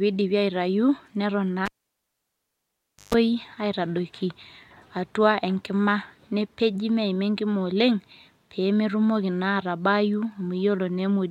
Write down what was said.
pidipi aitayu , neton naa nepuoi aitadoiki atua enkima , nepeji meima enkima oleng , pemetumoki naa atabaayu , amu iyiolo naa emodiei